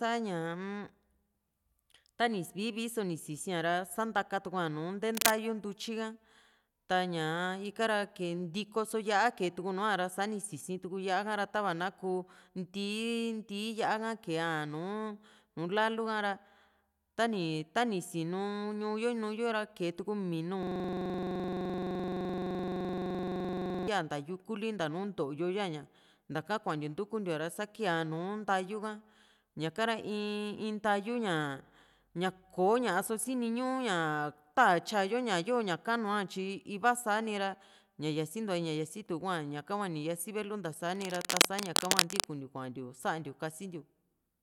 sa ña tani vii vii so ni sisia ra santaka tua nuu ntee ntayu ntutyi ka ta ña ikara ntikoso yá´a keetu nuara sani sisi tuku yá´a kara tava naku ntii yá´a ka kee nu nùù lalu ka´ra tani tani sinu ñu´uyo ñu´uyo ra kee tuku minu yaa nta yuku li nta nùù ntoyo yaa ña ntaka kuantiu ntukun tiu´a ra sa kee´a nùù ntayu ka ñaka ra in in ntayu ña ña ko´ña so siniñu ña ta tyayo ña yo ñaka nua tyi ivasani ra ña santua ña yasitu hua ñaka hua yasi velu ntasa nira tasa ñaka hua ntikuntiu kuantiu sa ntiu kassintiu